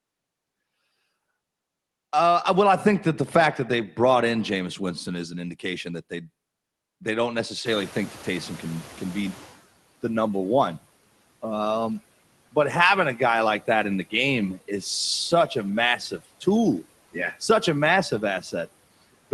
Uh, well, I think that the fact that they brought in Jameis Winston is an indication that they they don't necessarily think that Taysom can can be the number one. Um, but having a guy like that in the game is such a massive tool. Yeah, such a massive asset